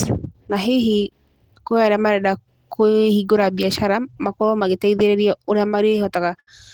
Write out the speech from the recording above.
ma hihi kwĩ arĩa marenda kũhingũra mbiacara, makorwo magĩteithĩrĩrio ũrĩa marĩhotaga